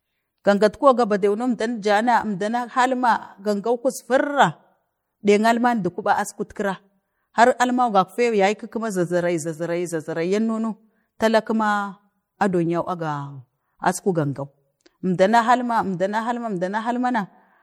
gangat kuwa ga bedai no əmdan ja na əmden nan ha gi, halma, yagan kusvirra, ɗeng alman dukɓa əskutkira, har alman gaffee yaku kuma zazzarai zazzarai zazzai yal no nu, tala kəna adon yau a gara, asku gangau, əmdana halma, əmdan na halma əmdana halna, na,